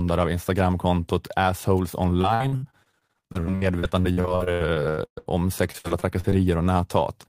grundare av Instagramkontot Assholes Online, där hon medvetande gör eh, om sexuella trakasserier och näthat.